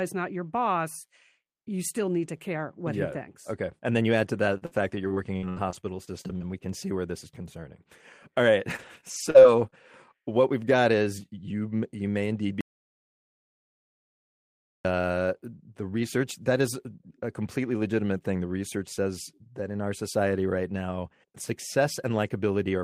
not your boss, you still need to care what yeah. he thinks. Okay. And then you add to that the fact that you're working in a hospital system and we can see where this is concerning. All right. So what we've got is you you may indeed be uh, the research, that is a completely legitimate thing. The research says that in our society right now, success and likability are